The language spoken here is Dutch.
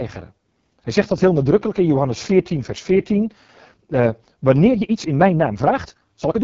weigeren. Hij zegt dat heel nadrukkelijk in Johannes 14, vers 14. Eh, wanneer je iets in mijn naam vraagt, zal ik het